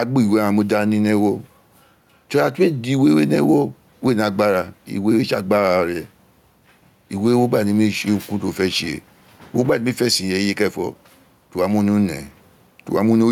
ra gha iwe di aa mu da ni ni ewo to ri ira ti uwo ee gbe iwe ni ewo we ni agbara iwe we owun he tsi agbara re i we we owun wo gba nemi tse urun kurun ti uwo fe tse ti wo gba ne me fesen ireye kerenfo ti wo wa mu ni une ti wo wa mu ni